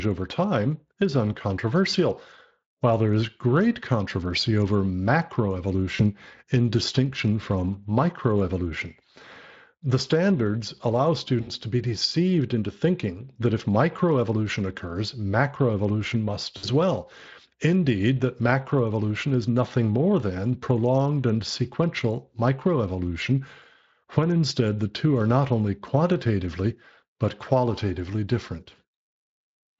over time is uncontroversial, while there is great controversy over macroevolution in distinction from microevolution. The standards allow students to be deceived into thinking that if microevolution occurs, macroevolution must as well. Indeed, that macroevolution is nothing more than prolonged and sequential microevolution, when instead the two are not only quantitatively, but qualitatively different.